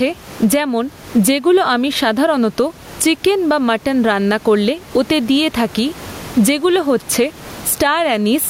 যেমন যেগুলো আমি সাধারণত চিকেন বা মাটন রান্না করলে ওতে দিয়ে থাকি যেগুলো হচ্ছে স্টার অ্যানিস